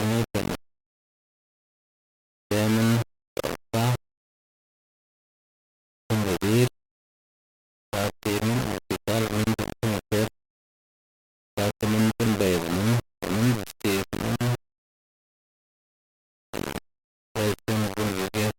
gunu c̲h̲u'nn par ic̲h̲ë minn xga'lsa, lë' konbibir kad tib minn o kisa lë' minn c̲h̲u'nn konoser kad ti minn c̲h̲u'nnbeyda minn lë' minn c̲h̲ixti'dz lë' minn c̲h̲u'nn tradisione gu'n yu giedz.